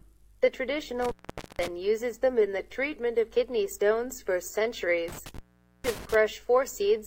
The traditional uses them in the treatment of kidney stones for centuries. crush four seeds,